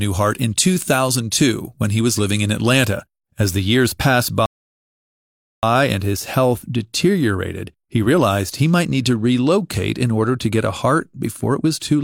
new heart in 2002 when he was living in Atlanta. As the years passed by and his health deteriorated, he realized he might need to relocate in order to get a heart before it was too